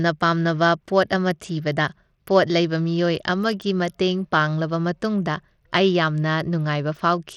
ꯄꯥꯝꯅꯕ ꯄꯣꯠ ꯑꯃ ꯊꯤꯕꯗ ꯄꯣꯠ ꯂꯩꯕ ꯃꯤꯑꯣꯏ ꯑꯃꯒꯤ ꯃꯇꯦꯡ ꯄꯥꯡꯂꯕ ꯃꯇꯨꯡꯗ, ꯑꯩ ꯌꯥꯝꯅ ꯅꯨꯡꯉꯥꯏꯕ ꯐꯥꯎꯈꯤ꯫